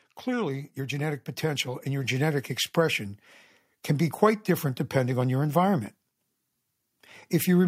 Clearly, your genetic potential and your genetic expression can be quite different depending on your environment. If you